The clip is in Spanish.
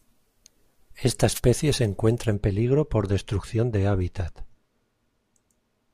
Esta especie se encuentra en peligro por destrucción de hábitat.